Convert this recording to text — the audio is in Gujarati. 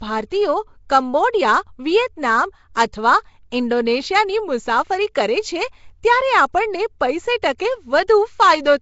ભારતીયો કંબોડિયા, વિયેતનામ અથવા ઈન્ડોનેશિયાની મુસાફરી કરે છે ત્યારે આપણને પૈસે ટકે વધુ ફાયદો